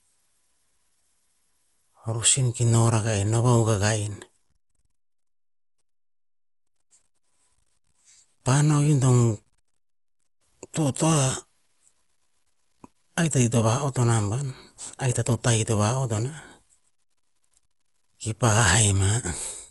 rosin ki no rakah en no vahuk akah en. Pa no i dong totoa, ahik ta ti to va ot o namban, ahik to tahi to va ot o nah. Kipa hah eh mah.